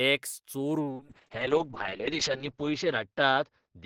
tax चोरून हे लोक भायल्या देशांनी पयशे धाडटात